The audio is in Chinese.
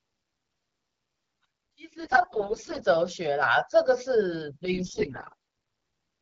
其实这不是哲学啦，这个是灵性啦。